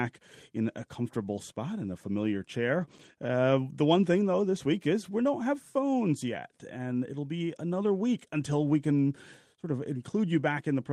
back in a comfortable spot in a familiar chair. Uh, the one thing, though, this week is we don't have phones yet, and it'll be another week until we can sort of include you back in the